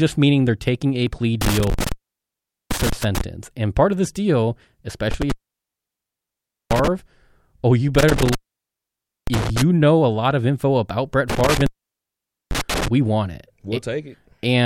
just meaning they're taking a plea sentence. And part of this deal especially Favre, oh, you better you know a lot of info about Brett we want it. We'll it, take it.